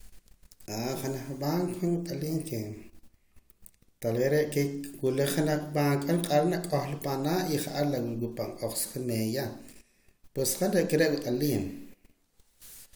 janaj banco han wat'aliim que talve re' qeeq wila junaj banco nq'ahra reh junaj na k'ohla panaa y ja'ar pan oqsajaa meeya pues han re' aka re' wat'aliim.